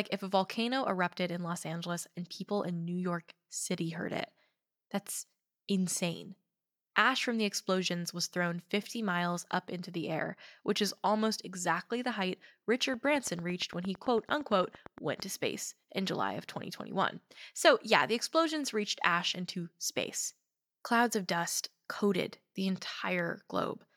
like if a volcano erupted in Los Angeles and people in New York City heard it. That's insane. Ash from the explosions was thrown 50 miles up into the air, which is almost exactly the height Richard Branson reached when he quote unquote went to space in July of 2021. So, yeah, the explosions reached Ash into space. Clouds of dust coated the entire globe.